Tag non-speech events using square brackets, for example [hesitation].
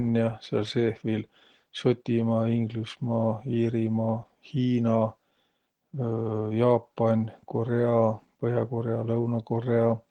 sääl seeh viil Sotimaa, Inglüsmaa, Iirimaa, Hiina, [hesitation] Jaapan, Korea, Põh'a-Korea, Lõunõ-Korea.